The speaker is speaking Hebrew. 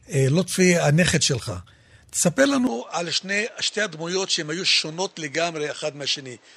אה, לוטפי, הנכד שלך. תספר לנו על שני, שתי הדמויות שהן היו שונות לגמרי אחד מהשני.